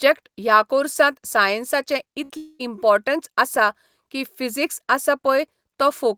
ह्या कॉर्सांत सायन्साचें इतलें इम्पोर्टन्स आसा की फिजिक्स आसा पय तो